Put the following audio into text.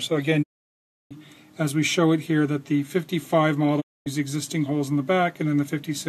So again, as we show it here that the 55 models use existing holes in the back, and then the 56